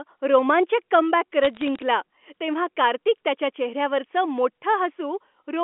रोमांचक कमबॅक करत जिंकला तेव्हा कार्तिक त्याच्या चेहऱ्यावरचं मोठ्ठं हसू